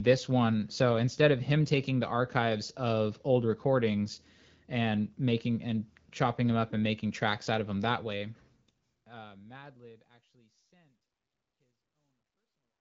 this one, so instead of him taking the archives of old recordings and making and chopping them up and making tracks out of them that way, uh, Madlib actually sent his own personal